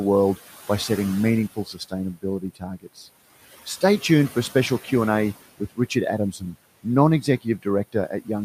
world by setting meaningful sustainability targets. Stay tuned for a special Q&A with Richard Adamson, non-executive director at Young